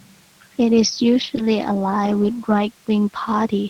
It is usually aligned with right-wing parties.